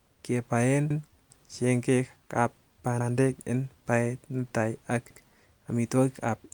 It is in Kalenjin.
kebaen chengeka ab bandek en baet netai ak amitwogik ab